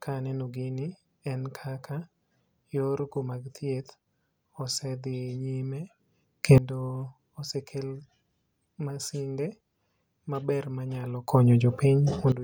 ka aneno gini en kaka yor kumag thieth osedhiye nyime kendo osekel masinde maber manyalo konyo jopiny mondo